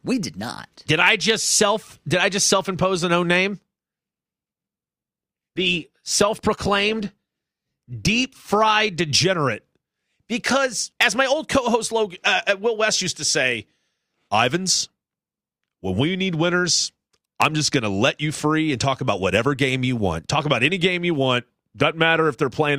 We did not. Did I just self did I just self-impose an own name? The self-proclaimed deep fried degenerate. Because as my old co-host Logan, uh, uh Will West used to say, Ivens, when we need winners, I'm just going to let you free and talk about whatever game you want. Talk about any game you want. Doesn't matter if they're playing